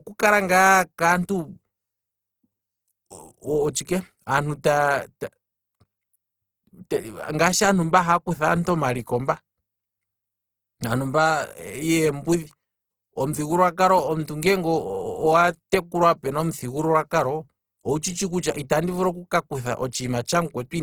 kukala ngaa kwaantu, aantu taa, ngashi aantu mba haya kutha aantu omaliko mba, aantu mba yeembudhi, omuthigululwa kalo, omuntu ngeenge owa tekulwa pena omuthigululwa kalo, owu tshitshi kutya itandi vulu oku kakutha otshiima tshamukwetu